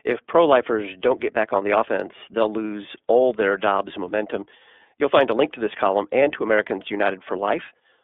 If Pro Lifers Don't Get Back on the Offense, They'll Lose All Their Dobbs Momentum. You'll find a link to this column and to Americans United for Life